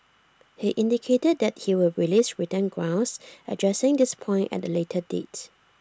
he indicated that he would release written grounds addressing this point at A later date